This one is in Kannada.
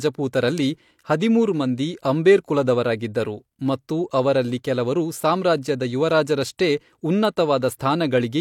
ರಜಪೂತರಲ್ಲಿ ಹದಿಮೂರು ಮಂದಿ ಆಂಬೇರ್ ಕುಲದವರಾಗಿದ್ದರು, ಮತ್ತು ಅವರಲ್ಲಿ ಕೆಲವರು ಸಾಮ್ರಾಜ್ಯದ ಯುವರಾಜರಷ್ಟೇ ಉನ್ನತವಾದ ಸ್ಥಾನಗಳಿಗೆ